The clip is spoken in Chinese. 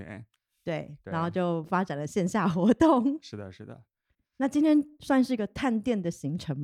对，然后就发展了线下活动。是的，是的。那今天算是一个探店的行程